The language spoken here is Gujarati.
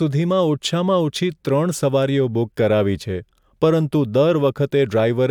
સુધીમાં ઓછામાં ઓછી ત્રણ સવારીઓ બુક કરાવી છે, પરંતુ દર વખતે ડ્રાઈવરે